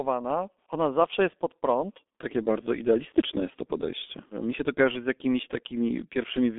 skomplikowana, ona zawsze jest pod prąd. Takie bardzo idealistyczne jest to podejście. Mi się to kojarzy z jakimiś takimi pierwszymi